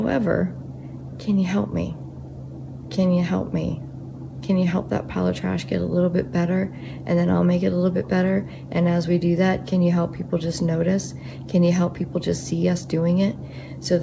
However, can you help me? Can you help me? Can you help that pile of trash get a little bit better? And then I'll make it a little bit better. And as we do that, can you help people just notice? Can you help people just see us doing it? so